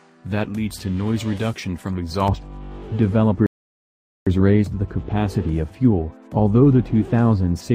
That leads to noise reduction from exhaust developers raised the capacity of fuel, although the 2016-year